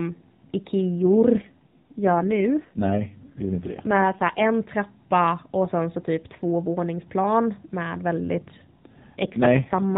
Ikeor gör nu. Nej, det gjorde inte det. Med så här en trappa och sen så typ två våningsplan med väldigt exakt nej. samma.